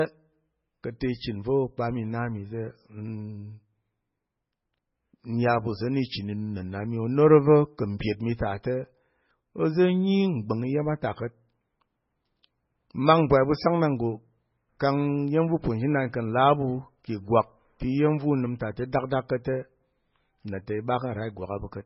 ka̱ te ichən va̱ ukpa mi na mi te, n nya pa̱ uza̱ na ichən inəna̱n na mi o noro va̱ ka̱ mbyet mi ta te, oza̱ nyi mɓa̱ng iya̱m a ta ka̱t. Mmak mbwai ɓu sang ɗanggo kang iya̱m va̱ uponzinan ka̱ nlà a ɓu ki ìgwak pa̱ iya̱m va̱ unəm ta te dakdak ka̱t te, nna ta i ɓa ka̱ nra ìgwak a ɓu ka̱t